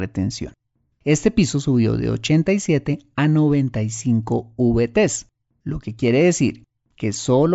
retención. Este piso subió de 87 a 95 VTs, lo que quiere decir que solo